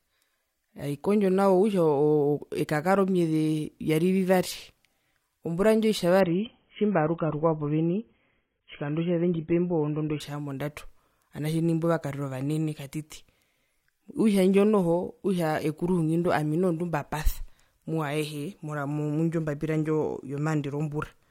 ekondjo nawo okutja ee ekakara omyeze vyari vivari ombura indjo oitjavari tjimbaaruka rukwao po wennie otjikandotjo avendjipe imbo wondondo oitja hambondatu ovanatje nai mbakarira ovanene katiti, okutja indjo noho okutja ekuruhungi ndo ami noho ondimbapasa muoaehe mwindjo mbapira ndjo yomaandero wombura.